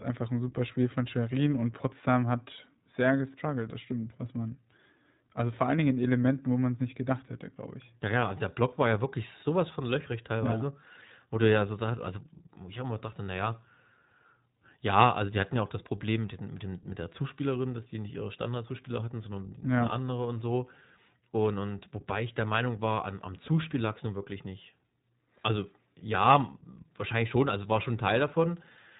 einfach ein super Spiel von Schwerin und Potsdam hat sehr gestruggelt, das stimmt, was man also vor allen Dingen in Elementen, wo man es nicht gedacht hätte, glaube ich. Ja, ja, also der Block war ja wirklich sowas von löchrig teilweise. Ja. Wo du ja so dacht, also ich auch mal dachte, naja, ja, also die hatten ja auch das Problem mit, mit, dem, mit der Zuspielerin, dass die nicht ihre Standardzuspieler hatten, sondern ja. eine andere und so. Und, und wobei ich der Meinung war, am, am Zuspiel lag es nun wirklich nicht. Also ja, wahrscheinlich schon, also war schon Teil davon,